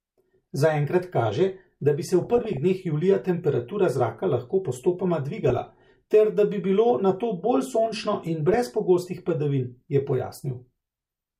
Zaenkrat kaže, da bi se v prvih dneh julija temperatura zraka lahko postopoma dvigala ter da bi bilo nato bolj sončno in brez pogostih padavin, je pojasnil.